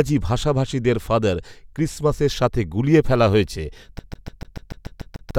ভষাভাষিদের father খ্রিসমাসের সাথে গুলিয়ে ফেলা হয়েছে ,